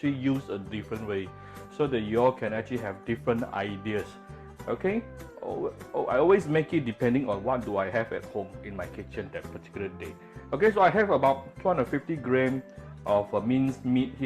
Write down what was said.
actually use a different way so that you all can actually have different ideas. Okay, oh, I always make it depending on what do I have at home in my kitchen that particular day. Okay, so I have about 250 gram of uh, minced meat